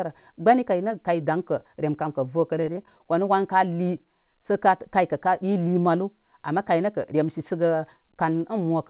Gbənikay nə kay daŋ nəkə rem kamkə vəkələre. Wann wan ka lii sə ka kaykə i lii malu ama kaynəkə rem sisəgə kan ən